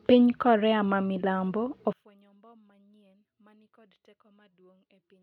piny Korea ma milambo ofwenyo mbom manyien ma ni kod teko maduong' e piny